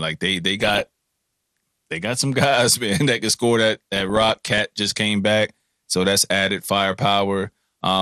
Like they they got they got some guys, man, that can score that that rock. Cat just came back, so that's added firepower. Uh,